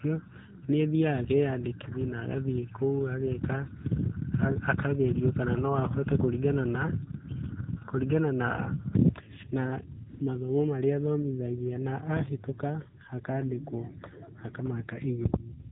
icio nĩ athiaga akeyandĩkithia agathiĩ kũu ageka kĩgerio kana no ahote kũringana na kũringana na mathomo marĩa athomithagia na ahetũka akandĩkwo akamakaga igerio.